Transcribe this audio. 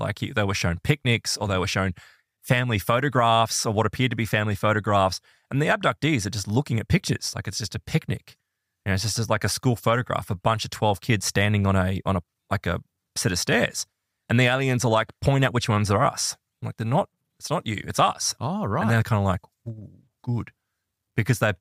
like he, they were shown picnics or they were shown family photographs or what appeared to be family photographs, and the abductees are just looking at pictures like it's just a picnic. You know, it's just like a school photograph, a bunch of 12 kids standing on a, on a, like a set of stairs. And the aliens are like, point out which ones are us. I'm like, they're not, it's not you, it's us. Oh, right. And they're kind of like, ooh, good. Because they've